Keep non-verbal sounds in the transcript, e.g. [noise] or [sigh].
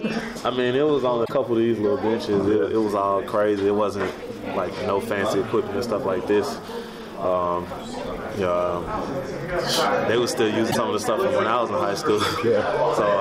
I mean, it was only couple of these little benches. It, it was all crazy. It wasn't like no fancy equipment and stuff like this. Um, yeah, they were still using some of the stuff from when I was in high school. [laughs] so